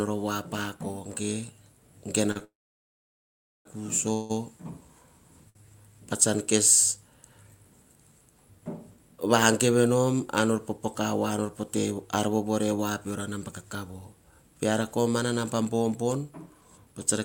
nora o voapako. Ge ogeno kuso. Patsan kes vageve nom ar popoka voa peor po te tava pior anaba kakavo. Peara komana naba babon, pa tsara